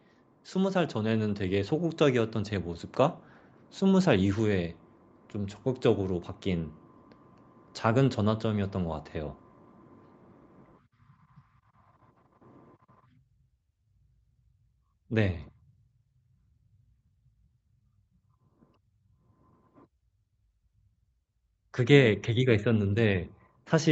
스무 살 전에는 되게 소극적이었던 제 모습과 스무 살 이후에 좀 적극적으로 바뀐 작은 전환점이었던 것 같아요. 네. 그게 계기가 있었는데